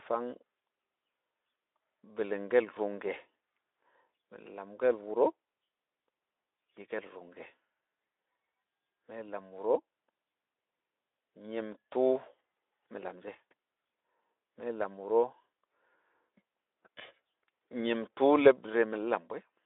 fang bi̱li̱ngke̱l rṵngke̱, mi̱ mlamke̱l wṵro̱ yi̱kke̱l rṵngke̱, mi̱ nlam wṵro̱ nyi̱m tṵṵ mi̱ lamshi̱ e̱ nyi̱m tṵṵ le̱bdi̱r re̱ mo̱ nlam bu̱ e̱,